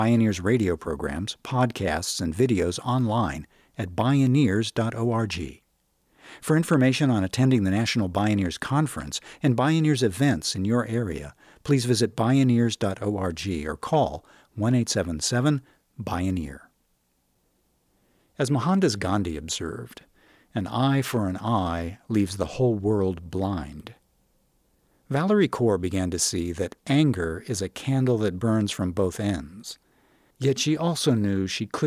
Bioneers radio programs, podcasts, and videos online at bioneers.org. For information on attending the National Bioneers Conference and Bioneers events in your area, please visit bioneers.org or call one 877 Bioneer. As Mohandas Gandhi observed, an eye for an eye leaves the whole world blind. Valerie Kaur began to see that anger is a candle that burns from both ends. Yet she also knew she couldn't